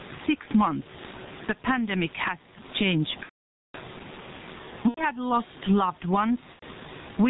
six months, the pandemic has changed We have lost loved ones we